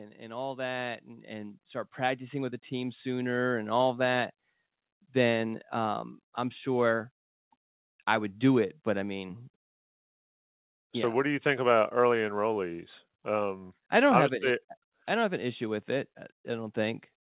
and and all that and and start practicing with the team sooner and all that, then um I'm sure I would do it. But I mean, so what do you think about early enrollees? Um, I don't have an, I don't have an issue with it. Uh, I don't think